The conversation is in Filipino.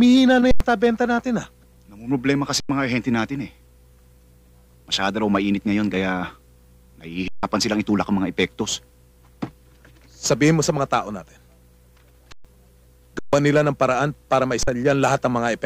humihina na yata benta natin ah. Namumroblema kasi mga ahente natin eh. Masyado raw mainit ngayon kaya nahihirapan silang itulak ang mga epektos. Sabihin mo sa mga tao natin, gawa nila ng paraan para maisalyan lahat ng mga